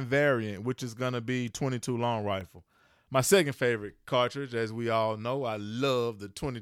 variant, which is going to be 22 long rifle. My second favorite cartridge, as we all know, I love the 22